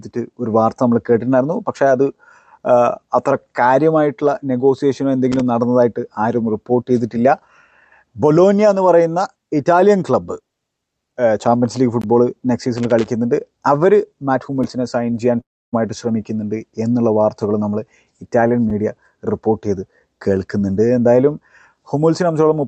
ചെയ്തിട്ട് ഒരു വാർത്ത നമ്മൾ കേട്ടിട്ടുണ്ടായിരുന്നു പക്ഷേ അത് അത്ര കാര്യമായിട്ടുള്ള നെഗോസിയേഷനോ എന്തെങ്കിലും നടന്നതായിട്ട് ആരും റിപ്പോർട്ട് ചെയ്തിട്ടില്ല ബൊലോനിയ എന്ന് പറയുന്ന Italian club Champions League football next സീസണിൽ കളിക്കുന്നുണ്ട് അവർ മാറ്റ് ഹൂമൽസിനെ സൈൻ ചെയ്യാൻ തീവ്രമായിട്ട് ശ്രമിക്കുന്നുണ്ട് എന്നുള്ള വാർത്തകൾ നമ്മൾ ഇറ്റാലിയൻ മീഡിയ റിപ്പോർട്ട് ചെയ്ത് കേൾക്കുന്നുണ്ട് എന്തായാലും ഹുമുൽസിനെ സംബന്ധിച്ചോളം